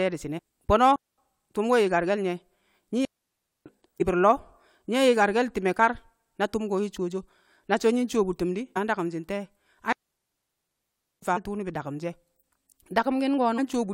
di̱shi̱n Fo̱no̱ tṵm we̱ yi̱karke̱le̱ nye̱ ti̱i̱bi̱r lo̱o̱, nye̱ yi̱kar ti̱me̱ kar na tṵm ko̱ nyi̱ cuwo tu̱m na so̱ nyi̱ ncuwo bṵ tṵm di̱ yang dakṵmshi̱ nte̱e̱? ai̱ faake̱l tu̱u̱ ni̱bi̱ dakṵmshi̱ e̱, daku̱mki̱n ko̱nu̱ngo̱ ncuwo bṵ